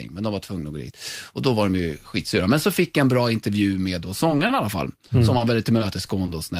Men de var tvungna att gå dit. Och då var de ju skitsura. Men så fick jag en bra intervju med då sångaren i alla fall, mm. som var väldigt tillmötesgående och snäll.